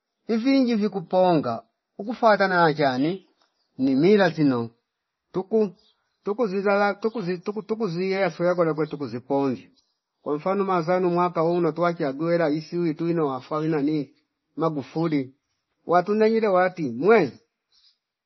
ivingi vikuponga uku fwatana na chane ni mila zino tuku- tukuzilala tukuzi tuku- tukuzi yeya sweya kola kwe tukuzi ponji kwa mfanu mazanu umwaka unotwa chaguwe rahisi uwi twino wafwa wina ni Magufuli watuna ile wati mwe